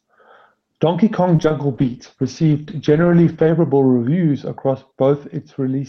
"Donkey Kong Jungle Beat" received "generally favorable" reviews across both its